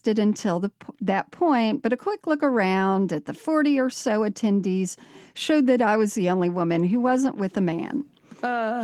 it until the, that point, but a quick look around at the 40 or so attendees showed that I was the only woman who wasn't with a man. Uh.